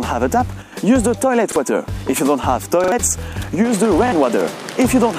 have a tap, use the toilet water. If you don't have toilets, use the rainwater. If you don't